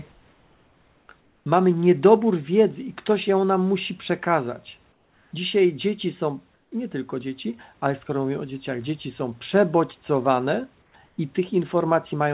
mamy niedobór wiedzy i ktoś ją nam musi przekazać. Dzisiaj dzieci są, nie tylko dzieci, ale skoro mówimy o dzieciach, dzieci są przebodźcowane i tych informacji mają